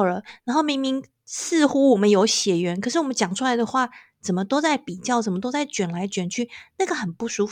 了。然后明明似乎我们有血缘，可是我们讲出来的话。怎么都在比较，怎么都在卷来卷去，那个很不舒